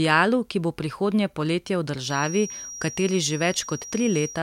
mondialu, ki bo prihodnje poletje v državi, v kateri že več kot tri leta